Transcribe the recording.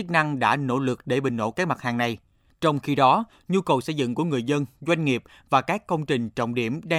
chức năng đã nỗ lực để bình ổn các mặt hàng này. Trong khi đó, nhu cầu xây dựng của người dân, doanh nghiệp và các công trình trọng điểm đang